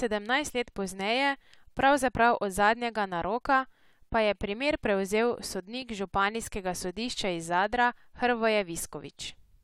sedemnajst let pozneje, pravzaprav od zadnjega naroka, pa je primer prevzel sodnik županijskega sodišča iz Zadra Hrvoje Visković.